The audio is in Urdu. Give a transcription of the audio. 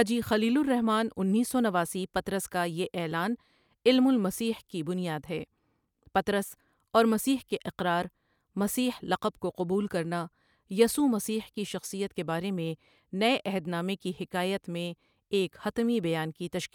حاجی خلیل الرحمٰن انیس سو نواسی پطرس کا یہ اعلان علم المسیح کی بنیاد ہے، پطرس اور مسیح کے اقرار، مسیح لقب کو قبول کرنا، یسوع مسیح کی شخصیت کے بارے میں نئے عہد نامے کی حکایت میں ایک حتمی بیان کی